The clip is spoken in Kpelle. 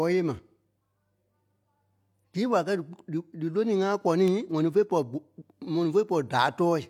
yee ma. Dîi wàla kɛ́ dí -dí- dílônii ŋa kɔŋ niî, ŋɔni fêi pɔ̂ri ŋɔni fêi pɔ̂ri dâa tɔɔi.